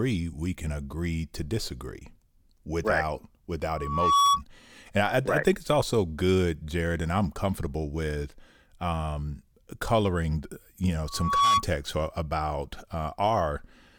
agree, we can agree to disagree without right. without emotion. And I, right. I, think it's also good, Jarrett, and I'm comfortable with um, coloring, you know, some context about uh, our